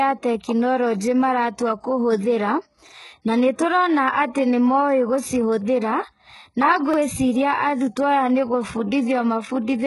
ya tekinoronjĩ maratua kũhũthĩra na nĩtũrona atĩ nĩmoĩ gũcihũthĩra, na ngwĩciria arutwo aya nĩgũbundithio mabundithĩtio